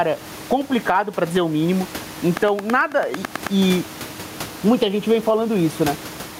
complicado, para dizer o mínimo. Então, nada. E, e, muita gente vem falando isso, né?